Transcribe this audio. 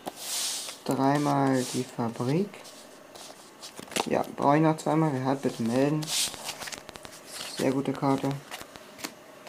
dreimal die Fabrik. Ja, brauche ich noch zweimal. Wer hat, bitte melden. Sehr gute Karte.